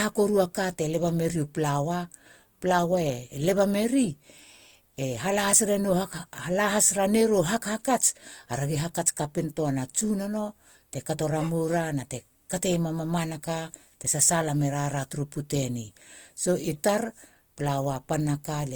sahaka koru te leba meri u plaua. Plaua e leba meri e hala has, hala has ranei ra u hakhakats aragi hakats kapi töana a tsunono te kato ramou ra na te kateiema mamanaka te sasaala merara turu puta eni. So i tar plaua pana ka lie